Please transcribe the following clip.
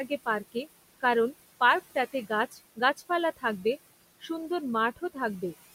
লাগে পার্কে, কারণ পার্কটাতে গাছ গাছপালা থাকবে, সুন্দর মাঠও থাকবে,